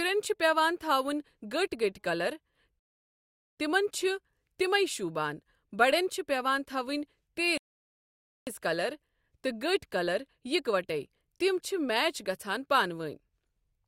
شُرٮ۪ن چھِ پٮ۪وان تھَاوُن گٔٹۍ گٔٹۍ کَلَر تِمَن چھِ تِمَے شوٗبان بَڈٮ۪ن چھِ پٮ۪وان تھَوٕنۍ تیز کَلَر تہٕ گٔٹۍ کَلَر یِکوَٹَیٚے تِم چھِ میچ گَژھان پانہٕ ؤنۍ .